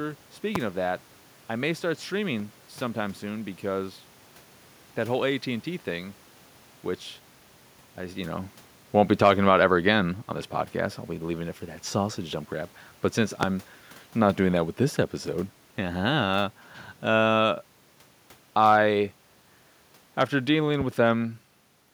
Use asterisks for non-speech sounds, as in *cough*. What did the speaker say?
Speaking of that, I may start streaming sometime soon because that whole AT&T thing, which I you know won't be talking about ever again on this podcast. I'll be leaving it for that sausage jump grab. But since I'm not doing that with this episode, *laughs* uh, I after dealing with them